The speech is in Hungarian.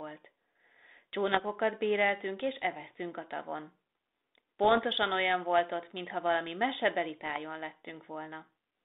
volt. Csónakokat béreltünk és eveztünk a tavon. Pontosan olyan volt ott, mintha valami mesebeli tájon lettünk volna.